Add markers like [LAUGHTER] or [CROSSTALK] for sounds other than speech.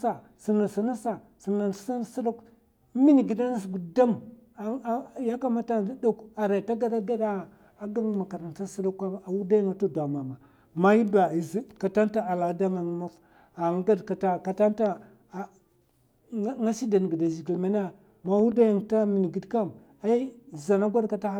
sam nasa ngasa sam nan sa tsdok in min gida nas gudam, [HESITATION] ya kamata ni dok arai ta gada gada gid makarantas dokwa, a wudai ta dwa mama, ma yiba kantn alada mana mu maf a nga gad kata, katan ta nga shidan gida zhègil mèna a wudai nga ta min gid kam, è zana gwad kata